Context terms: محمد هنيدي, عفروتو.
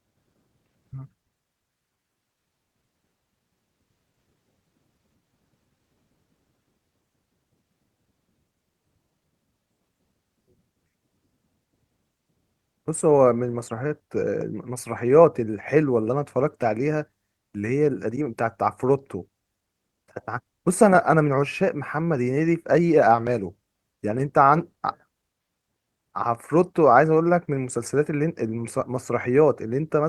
آه. بص هو من المسرحيات آه، المسرحيات الحلوه اللي انا اتفرجت عليها اللي هي القديمه بتاعت عفروتو بص انا انا من عشاق محمد هنيدي في اي اعماله يعني انت عن... عفروتو عايز اقول لك من المسلسلات اللي انت المس- المسرحيات اللي انت